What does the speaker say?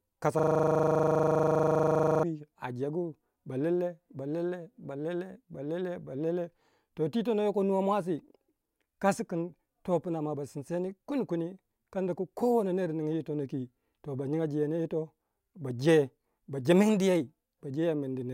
kasangu pwi balele balele balele balele balele to ti tono yoko nuwa mwasi kaskin toh pna mwa ba sinseni kunikuni kadda ku kowane neri ning yi tono kwi to ba nyinga jeni yo yito ba je ba je mindi yei ba jeya indi